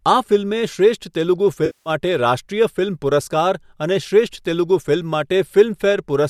આ ફિલ્મે શ્રેષ્ઠ તેલુગુ ફિલ્મ માટે રાષ્ટ્રીય ફિલ્મ પુરસ્કાર અને શ્રેષ્ઠ તેલુગુ ફિલ્મ માટે ફિલ્મફેર